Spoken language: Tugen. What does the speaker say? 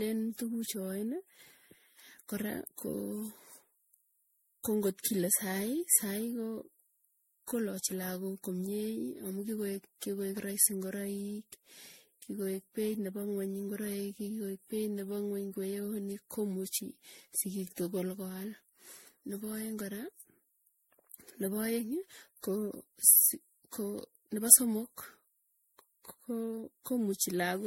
tukuuk. choeni. Korako ngotkile sai sai ko kolachi lagook komie amuu kikoek raisi ngoroik, kikoek peit nepo infweny ngoroik kikoek nepo ingweny kweonik, komuchi, sikiik tugul kwaal. Nepo aeng kora nepoaeng ko nepo somok koo komuchi